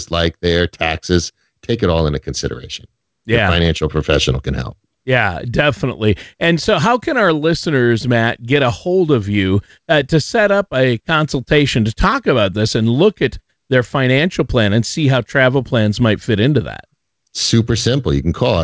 is like there, taxes. Take it all into consideration. Yeah. Your financial professional can help. Yeah, definitely. And so, how can our listeners, Matt, get a hold of you uh, to set up a consultation to talk about this and look at their financial plan and see how travel plans might fit into that? Super simple. You can call